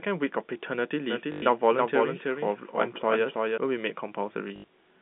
second week of paternity leave now voluntary for employers will be made compulsory